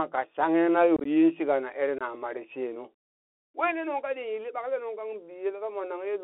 ka shanghe na yo yinshika na erna mare shenu wele nungkatin yilli ɓakle nungka biyele ka mon nanghe ye